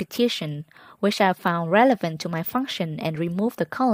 repetition, which I found relevant to my function and remove the columns